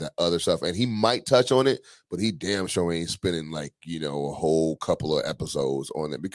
the other stuff, and he might touch on it, but he damn sure ain't spending like you know a whole couple of episodes on it because